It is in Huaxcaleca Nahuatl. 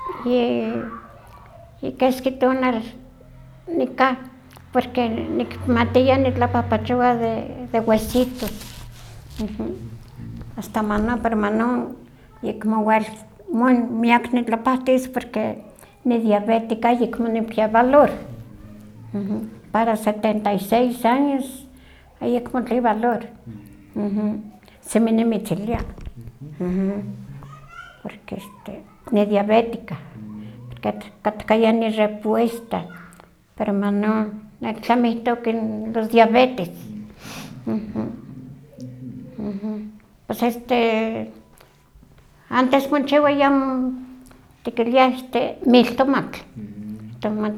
yi- yikeski tonal nikan, porque nikmatiya nitlapahpachowa de de huesitos, asta manon pero manon ayekmo wel miak nitlapahtis, nidiabétika ayekmo nikpia valor, para setenta y seis años ayekmo tlen valor, semi nimitzilia, porque este nidiabética, porque katkaya nirepuesta, pero manon nechtlamihtok los diabetes, pues este antes mochiwaya tikiliah miltomatl,